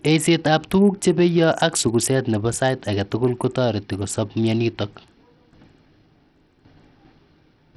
Eisetap tuguk che peya ak suguset nebo sait age tugul kotareti kosap mianatok